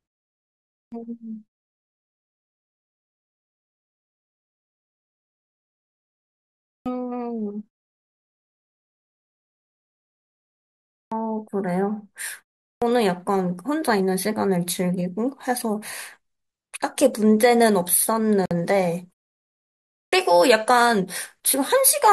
음, 음, 어, 그래요. 저는 약간 혼자 있는 시간을 즐기고 해서 딱히 문제는 없었는데, 그리고 약간 지금 한 시간